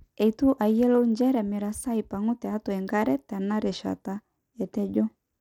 'Etu ayiolou njere mirasaa aipangu tiatua enkare tena rishata,''etejo.